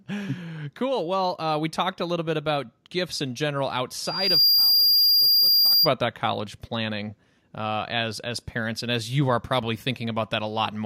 cool. Well, uh, we talked a little bit about gifts in general outside of college. Let, us talk about that college planning uh, as as parents, and as you are probably thinking about that a lot